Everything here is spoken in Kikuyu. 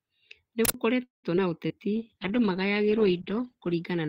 Nĩgũkoretwo na ũteti andũ magayagĩrwo indo kũringana